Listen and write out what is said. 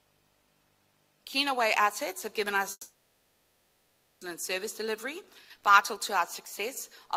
Cleanaway assets have given us excellent service delivery, vital to our success are